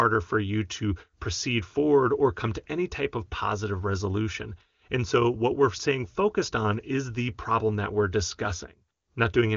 harder for you to proceed forward or come to any type of positive resolution. And so, what we're staying focused on is the problem that we're discussing, not doing